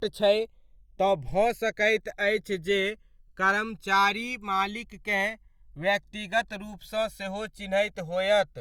छै, तँ भऽ सकैत अछि जे कर्मचारी मालिककेँ व्यक्तिगत रूपसँ सेहो चिन्हैत होयत।